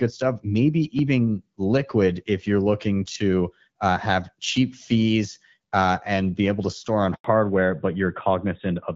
good stuff. Maybe even Liquid if you're looking to uh, have cheap fees uh, and be able to store on hardware, but you're cognizant of